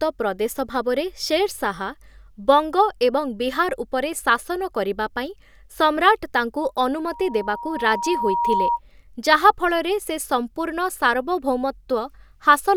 ପ୍ରଦେଶ ଭାବରେ ଶେରଶାହ ବଙ୍ଗ ଏବଂ ବିହାର ଉପରେ ଶାସନ କରିବା ପାଇଁ ସମ୍ରାଟ ତାଙ୍କୁ ଅନୁମତି ଦେବାକୁ ରାଜି ହୋଇଥିଲେ, ଯାହାଫଳରେ ସେ ସମ୍ପୂର୍ଣ୍ଣ ସାର୍ବଭୌମତ୍ୱ ହାସଲ